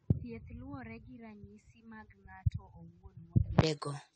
Thieth luore gi ranyisi mag ng'ato owuon moyude go